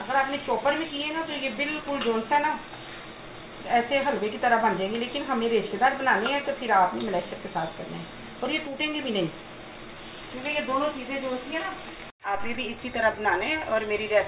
अगर आपने चौपड़ में किए ना तो ये बिल्कुल जो है ना ऐसे हलवे की तरह बन जाएंगे लेकिन हमें रेशेदार बनानी है तो फिर आपने मिलेक्चर के साथ करना है और ये टूटेंगे भी नहीं क्योंकि ये दोनों चीज़ें जो होती हैं ना आपने भी इसी तरह बनाने हैं और मेरी